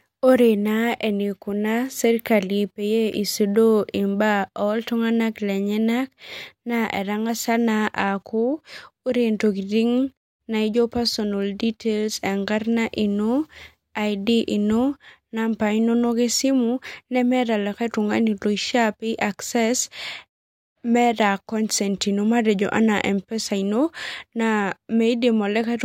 Ore naa enikunaa serkali pee isudoo imbaa oltung'anak lenyanak, naa etang'asa naa aku, ore ntokiting naijo personal details, enkarna ino, ID ino, nambai nonok esimu, nemeeta likae tung'ani loishaa pi access, meeta consent ino. Matejo anaa M-PESA ino, naa meidim olikae